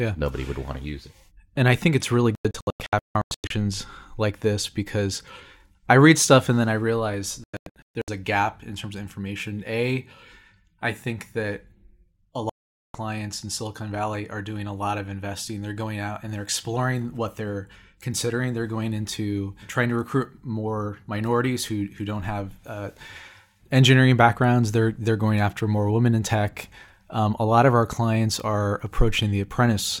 Yeah. Nobody would want to use it. And I think it's really good to like have conversations like this because I read stuff and then I realize that there's a gap in terms of information. A, I think that a lot clients in Silicon Valley are doing a lot of investing. They're going out and they're exploring what they're considering. They're going into trying to recruit more minorities who who don't have uh, engineering backgrounds. They're they're going after more women in tech. Um, a lot of our clients are approaching the apprentice